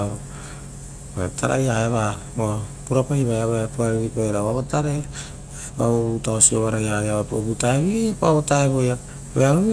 oa tara ia eva oa pura pai vora evoia tuari pai ra ra uva evo taraepao vo vutao soparoia, oa ia vigei epao vo vutao ia vearo vira